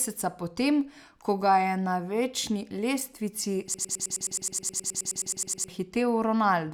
meseca po tem, ko ga je na večni lestvici prehitel Ronaldo.